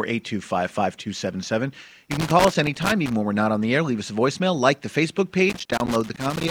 825 5277. You can call us anytime, even when we're not on the air. Leave us a voicemail, like the Facebook page, download the comedy